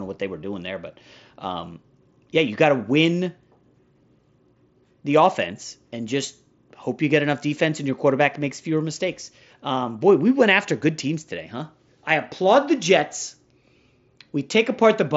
know what they were doing there, but um, yeah, you got to win the offense and just hope you get enough defense and your quarterback makes fewer mistakes. Um, boy, we went after good teams today, huh? I applaud the Jets. We take apart the